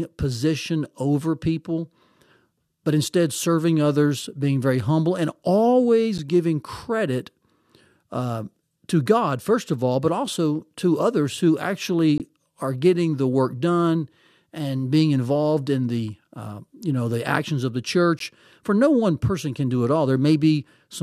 position over people, but instead serving others, being very humble, and always giving credit uh, to God, first of all, but also to others who actually are getting the work done and being involved in the uh, you know the actions of the church for no one person can do it all there may be some